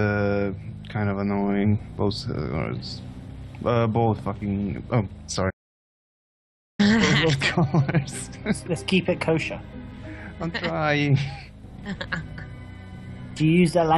uh, kind of annoying. Both, uh, uh, both fucking. Oh, sorry, both colors. Let's keep it kosher. I'm trying. Do you use that